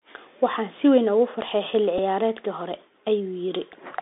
"Waxaan si weyn ugufarxey xilli ciyaareedkii hore," ayuu yiri.